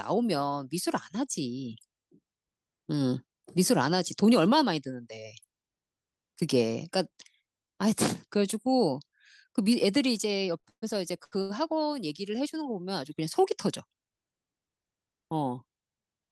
나오면 미술 안 하지. 음 미술 안 하지. 돈이 얼마나 많이 드는데. 그게. 그러니까, 하여튼, 그래가지고, 그 미- 애들이 이제 옆에서 이제 그 학원 얘기를 해주는 거 보면 아주 그냥 속이 터져. 어,